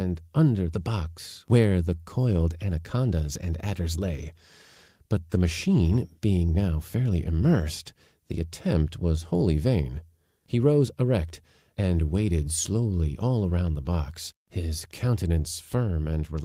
and under the box where the coiled anacondas and adders lay. But the machine, being now fairly immersed, the attempt was wholly vain. He rose erect and waded slowly all around the box, his countenance firm and